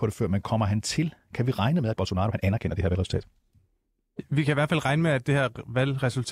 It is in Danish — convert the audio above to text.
på det før, men kommer han til? Kan vi regne med, at Bolsonaro han anerkender det her valgresultat? Vi kan i hvert fald regne med, at det her valgresultat